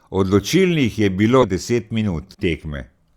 Odločilnih je bilo deset minut tekme.